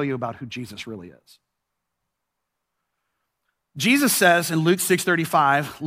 you about who Jesus really is. Jesus says in Luke 6:35,